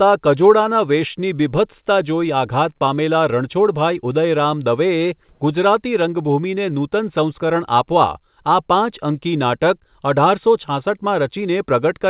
કજોડાના વેશની બીભત્સતા જોઈ આઘાત પામેલા રણછોડભાઈ ઉદયરામ દવેએ ગુજરાતી રંગભૂમિને નૂતન સંસ્કરણ આપવા આ પાંચ અંકી નાટક અઢારસો છાસઠમાં રચીને પ્રગટ